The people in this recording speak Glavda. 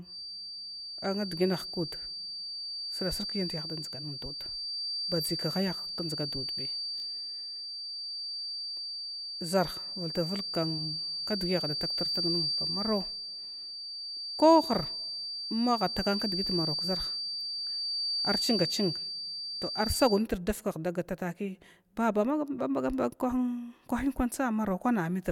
ann a diginan kud srasrg kyadi aha da dʒgann dud badʒi khayah dʒga dudbi, ʒarhvultur vulg kn kdgi aha datagtrni tagn ba maro kohr mana tagan kdgit maro vak ʒarh arching ching, to ar sago nitr davakah da gata taka bab mabagamdabag dgit ndu kwahana kwahi tsa maro kwana amitr